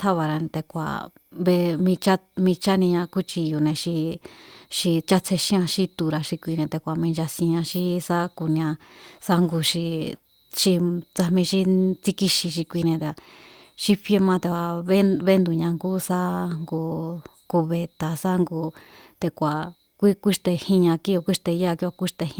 tjába̱ra̱ne̱ te̱ku̱a̱ be michát michániña kúchiyu̱ne̱ xi xi chátsjexínña xí tura̱ xi kuine̱ te̱ku̱a̱ minchasiean xí sa ku̱nia sá ngu xi xi tsajmi xí tsíkíxi xi kuine̱ te̱ku̱a̱ xi fie ma te̱ku̱a̱ bén béndu̱ña ngú sá ku̱ kubeta̱ sá ngu te̱ku̱a̱ kúíxtejínña kíóo̱ kúíxteyáña kíóo̱ kúíxtejían